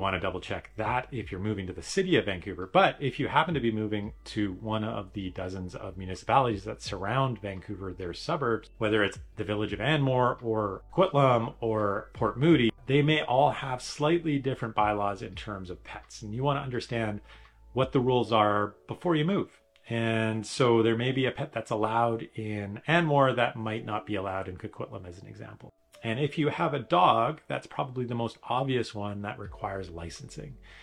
want to double check that if you're moving to the city of Vancouver, but if you happen to be moving to one of the dozens of municipalities that surround Vancouver, their suburbs, whether it's the village of Anmore or Coquitlam or Port Moody, they may all have slightly different bylaws in terms of pets. And you want to understand what the rules are before you move. And so there may be a pet that's allowed in Anmore that might not be allowed in Coquitlam as an example. And if you have a dog, that's probably the most obvious one that requires licensing.